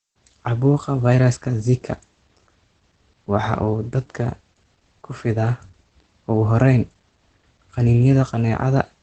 Caabuqa fayraska Zika waxa uu dadka ku fidaa ugu horreyn qaniinyada kaneecada